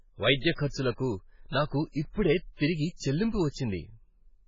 వైద్య ఖర్చులకు నాకు ఇప్పుడే తిరిగి చెల్లింపు వచ్చింది.